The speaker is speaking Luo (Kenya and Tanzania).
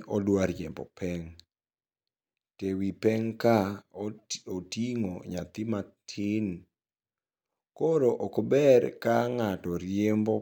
odwa riembo peng'. To e wi peng' ka oting'o nyathi matin. Koro okber ka ng'ato riembo